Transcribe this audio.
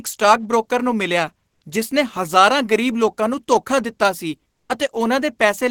ਇੱਕ stock broker ਨੂੰ ਮਿਲਿਆ ਜਿਸ ਨੇ ਹਜ਼ਾਰਾਂ ਗ਼ਰੀਬ ਲੋਕਾਂ ਨੂੰ ਧੋਖਾ ਦਿੱਤਾ ਸੀ ਅਤੇ ਉਨ੍ਹਾਂ ਦੇ ਪੈਸੇ